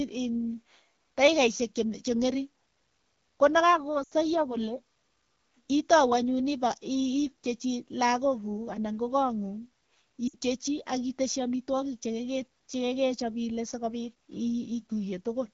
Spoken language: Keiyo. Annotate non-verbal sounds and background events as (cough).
(unintelligible) taikaishek che- che ng'ering, konakakosayo kole itau anyun ipa- ii- ipchechi lakook kuuk ana ko koong'ung, ipchechi akiteshi amitwogik chekeke chekekechop ile sokopiit ii- ituye tokol,